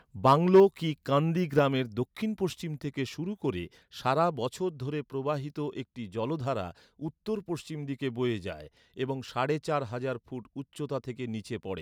Bungalow কি কান্দি গ্রামের দক্ষিণ পশ্চিম থেকে শুরু করে সারা বছর ধরে প্রবাহিত একটি জলধারা উত্তর পশ্চিম দিকে বয়ে যায় এবং সাড়ে চার হাজার ফুট উচ্চতা থেকে নীচে পড়ে।